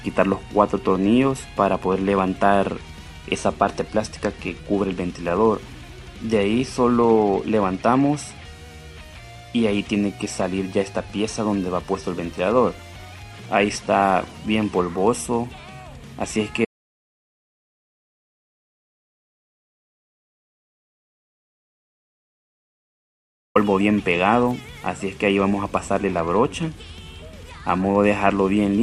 quitar los cuatro tornillos para poder levantar esa parte plástica que cubre el ventilador de ahí solo levantamos y ahí tiene que salir ya esta pieza donde va puesto el ventilador ahí está bien polvoso Así es que polvo bien pegado. Así es que ahí vamos a pasarle la brocha a modo de dejarlo bien